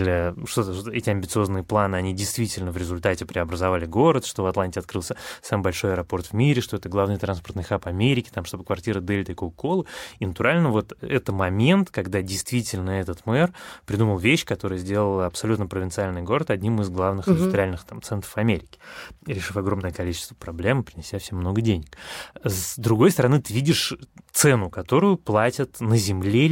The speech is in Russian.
деле, что, что эти амбициозные планы, они действительно в результате преобразовали город, что в Атланте открылся самый большой аэропорт в мире, что это главный транспортный хаб Америки, там, чтобы квартира Дельта и Кока-Колы. И натурально вот это момент, когда действительно этот мэр придумал вещь, которая сделала абсолютно провинциальный город одним из главных угу. индустриальных там, центров Америки, решив огромное количество проблем, принеся всем много денег. С другой стороны, ты видишь цену, которую которую платят на земле